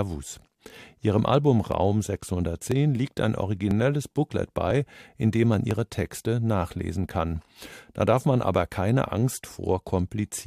Yavuz. Ihrem Album Raum 610 liegt ein originelles Booklet bei, in dem man ihre Texte nachlesen kann. Da darf man aber keine Angst vor kompliziert